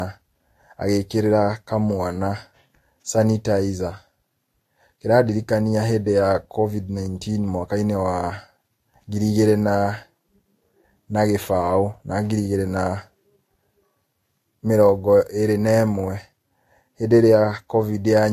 agĩkĩrĩra kamwana sanitizer, kĩrandirikania hĩndĩ ya Covid 19 mwaka-inĩ wa ngiri igĩrĩ na na gĩbaũ na ngiri igĩrĩ na mĩrongo ĩrĩ na ĩmwe, hĩndĩ ĩrĩa Covid